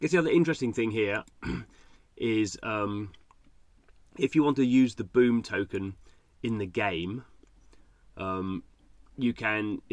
guess the other interesting thing here is um, if you want to use the boom token in the game, um, you can. It